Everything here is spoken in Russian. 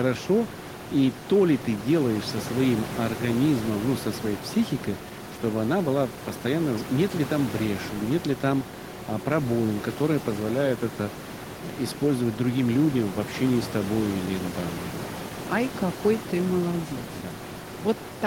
хорошо и то ли ты делаешь со своим организмом, ну, со своей психикой, чтобы она была постоянно, нет ли там бреши, нет ли там а, пробоин, которые позволяют это а, использовать другим людям в общении с тобой или там ай, какой ты молодец. Да. Вот